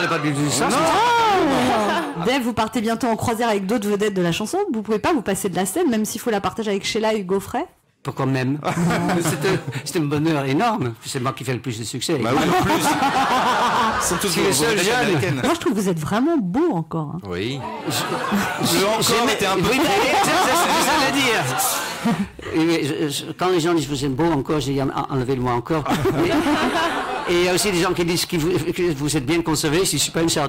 pas de ça, non, pas Dave, vous partez bientôt en croisière avec d'autres vedettes de la chanson. Vous pouvez pas vous passer de la scène, même s'il faut la partager avec Sheila et Hugo Frey pourquoi même C'est un, bonheur énorme. C'est moi qui fais le plus de succès. Bah oui, en plus. sont tous Moi, je trouve que vous êtes vraiment beau encore. Oui. le encore était un peu. Oui, dire quand les gens disent vous êtes beau encore, j'ai ah, enlevé le moi encore. et il y a aussi des gens qui disent que vous, êtes bien conservé, je ne suis pas une sardine.